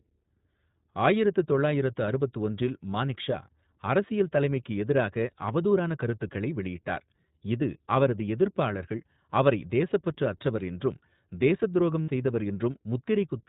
ஆயிரத்து தொள்ளாயிரத்து அறுபத்து ஒன்றில் மானெக்ஷா அரசியல் தலைமைக்கு எதிராக அவதூறான கருத்துக்களை வெளியிட்டார், இது அவரது எதிர்ப்பாளர்கள் அவரை தேசப்பற்று அற்றவர் என்றும் தேசத்துரோகம் செய்தவர் என்றும் முத்திரை குத்த